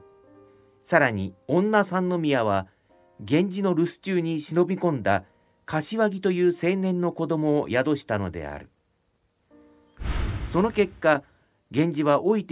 さらに女三宮は源氏の留守中に忍び込んだ柏木という青年の子供を宿したのであるその結果源氏は老いて